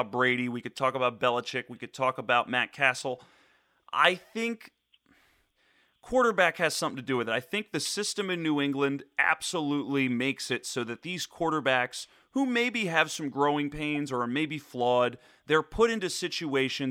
Brady. We could talk about Belichick. We could talk about Matt Cassel. I think quarterback has something to do with it. I think the system in New England absolutely makes it so that these quarterbacks who maybe have some growing pains or are maybe flawed, they're put into situations